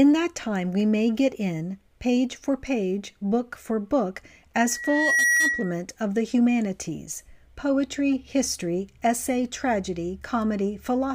In that time we may get in, page for page, book for book, as full a complement of the humanities, poetry, history, essay, tragedy, comedy,